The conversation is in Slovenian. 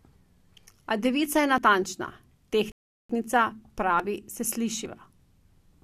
A devica je natančna, tehtnica pravi se slišiva.